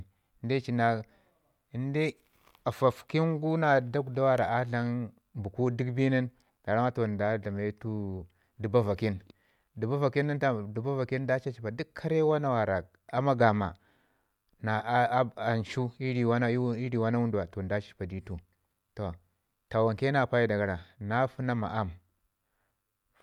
In de afafkin gu na dakwda wara a dlam buku duk bi nin da ramma toh da dlame tu duba vakin. Duba vakin nin tam duba vakin n'cha cajpa duk kane wana wara ama gama ancu i rii wana wunduwa toh nda ajpa di tu tawanke na paida gara na fəna ma aam,